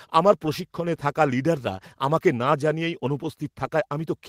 আমার প্রশিক্ষণে থাকা লিডাররা আমাকে না জানিয়েই অনুপস্থিত থাকায় আমি তো